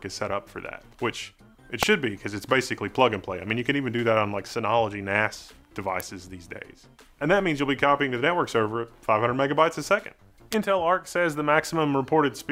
is set up for that, which it should be, because it's basically plug and play. I mean, you can even do that on like Synology NAS devices these days. And that means you'll be copying to the network server at 500 megabytes a second. Intel ARK says the maximum reported